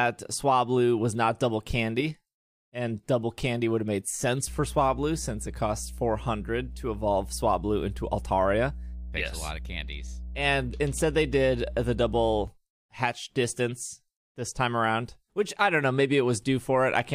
Swablu was not double candy, and double candy would have made sense for Swablu since it costs four hundred to evolve Swablu into Altaria. Takes yes. a lot of candies, and instead they did the double hatch distance this time around. Which I don't know, maybe it was due for it. I can't